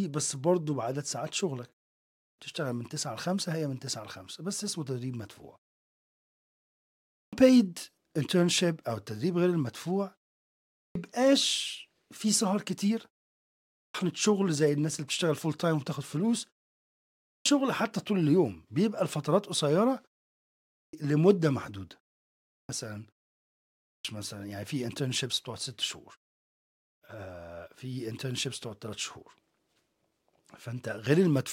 بس برضه بعدد ساعات شغلك بتشتغل من 9 ل 5 هي من 9 ل 5 بس اسمه تدريب مدفوع الانبيد انترنشيب او التدريب غير المدفوع بيبقاش في سهر كتير طحنة شغل زي الناس اللي بتشتغل فول تايم وبتاخد فلوس شغل حتى طول اليوم بيبقى الفترات قصيرة ولمدة محدودة مثلا مثلا يعني في انترنشيبس بتقعد ست شهور آه، في انترنشيبس تقعد ثلاث شهور فانت غير المدفوعه